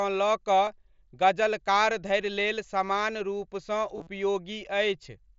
लऽ कऽ गजलकार धरि लेल समान रूपसँ उपयोगी अछि।